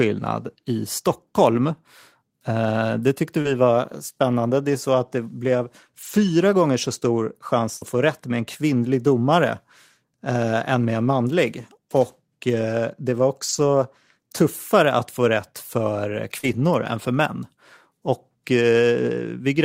skillnad i Stockholm. Eh, det tyckte vi var spännande. Det är så att det blev fyra gånger så stor chans att få rätt med en kvinnlig domare eh, än med en manlig. Och det var också tuffare att få rätt för kvinnor än för män eh, vi